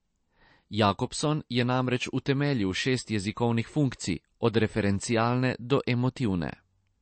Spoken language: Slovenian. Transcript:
Jakobson je namreč utemeljil šest jezikovnih funkcij, od referencialne do emotivne.